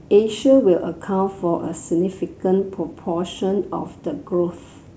Asia will account for a significant proportion of the growth